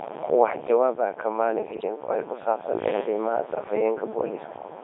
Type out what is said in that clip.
Wax jawaab ah kamaanu helin oo kusabsan eedaymahaas afhayeenka booliiska.